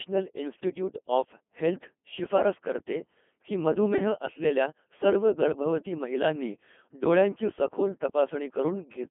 national Institute of Health शिफारस करते, की मधुमेह असलेल्या सर्व गर्भवती महिलांनी डोळ्यांची सखोल तपासणी करून घेतली